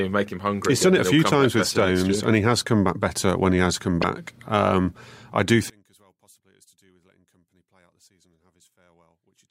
make him hungry. He's done it a few times with Stones, and he has come back better when he has come back. Um, I do think as well, possibly it's to do with letting Kompany play out the season and have his farewell, which he